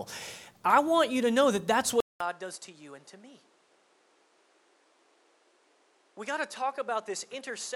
I want you to know that that's what God does to you and to me. We got to talk about this intersection